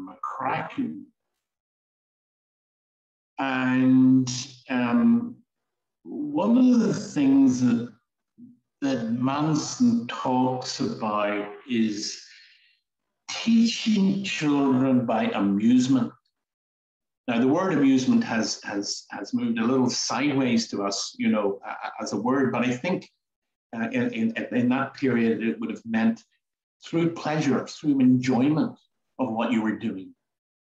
McCracken. And um, one of the things that, that Manson talks about is teaching children by amusement. Now, the word amusement has, has, has moved a little sideways to us, you know, as a word, but I think uh, in, in, in that period, it would have meant through pleasure, through enjoyment of what you were doing,